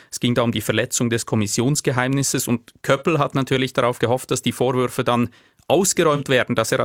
Es ging da um die Verletzung des Kommissionsgeheimnisses und Köppel hat natürlich darauf gehofft, dass die Vorwürfe dann ausgeräumt werden, dass er